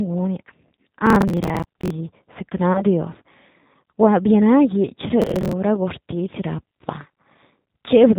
shangoniaꞌ ambirapi kna dios wa bneyabyech rolagoxtisrapa